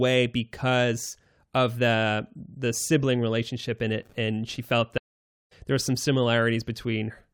away because of the the sibling relationship in it, and she felt there were some similarities between